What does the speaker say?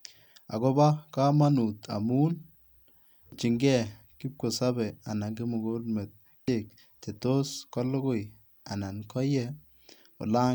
akobo komonut amun nyorchinkee kipkosobe anan kimukulmet kerichek chetos kolukui anan koyee olon